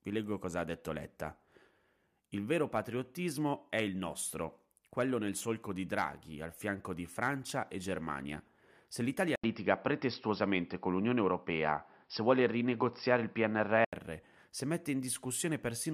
Vi leggo cosa ha detto Letta. Il vero patriottismo è il nostro, quello nel solco di Draghi, al fianco di Francia e Germania. Se l'Italia litiga pretestuosamente con l'Unione Europea se vuole rinegoziare il PNRR, se mette in discussione persino